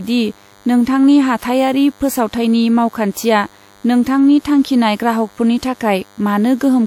दि नोंथांनि हाथाइआरि फोसावथाइनि मावखान्थिया नोंथांनि थांखिनाय ग्राहकफोरनि थाखाय मानो गोहोम